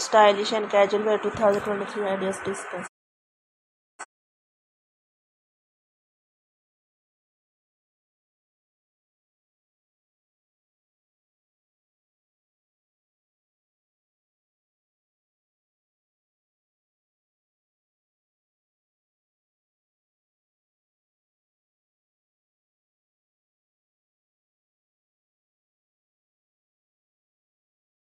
stylish and casual wear 2023 ideas discussed